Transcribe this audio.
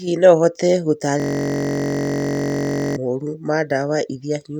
Hihi no ũhote gũtaarĩria moru ma ndawa iria nyuaga?